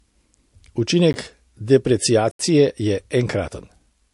Učinek depreciacije je enkraten.